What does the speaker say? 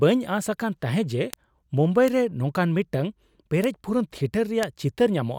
ᱵᱟᱹᱧ ᱟᱸᱥ ᱟᱠᱟᱱ ᱛᱟᱦᱮᱸᱫ ᱡᱮ ᱢᱩᱢᱵᱟᱭᱨᱮ ᱱᱚᱝᱠᱟᱱ ᱢᱤᱫᱴᱟᱝ ᱯᱮᱨᱮᱡᱼᱯᱩᱨᱩᱱ ᱛᱷᱤᱭᱮᱴᱟᱨ ᱨᱮᱭᱟᱜ ᱪᱤᱛᱟᱹᱨ ᱧᱟᱢᱚᱜᱼᱟ